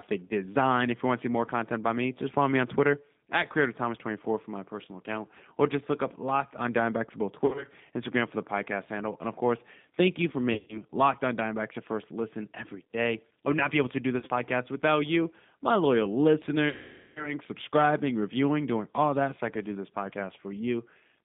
graphic design. If you want to see more content by me, just follow me on Twitter at Creator Thomas 24 for my personal account, or just look up Locked on Dimebacks on both Twitter, Instagram for the podcast handle. And of course, thank you for making Locked on Dimebacks your first listen every day. I would not be able to do this podcast without you, my loyal listeners, subscribing, reviewing, doing all that so I could do this podcast for you.